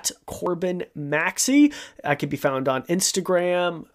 Corbin Maxey. I can be found on Instagram,